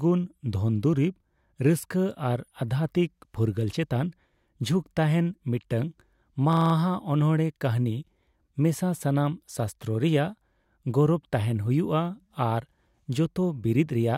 ᱫᱷᱚᱱ ᱫᱩᱨᱤᱵᱽ, ᱨᱟᱹᱥᱠᱟᱹ ᱟᱨ ᱟᱫᱫᱷᱟᱛᱛᱤᱠ ᱯᱷᱩᱨᱜᱟᱹᱞ ᱪᱮᱛᱟᱱ ᱡᱷᱩᱸᱠ ᱛᱟᱦᱮᱸᱱ ᱢᱤᱫᱴᱟᱝ ᱢᱟᱦᱟ ᱚᱱᱚᱬᱦᱮᱸ ᱠᱟᱹᱦᱱᱤ ᱢᱮᱥᱟ ᱥᱟᱱᱟᱢ ᱥᱟᱥᱛᱨᱚ ᱨᱮᱭᱟᱜ ᱜᱚᱨᱚᱵ ᱛᱟᱦᱮᱱ ᱦᱩᱭᱩᱜᱼᱟ ᱟᱨ ᱡᱚᱛᱚ ᱵᱤᱨᱤᱫ ᱨᱮᱭᱟᱜ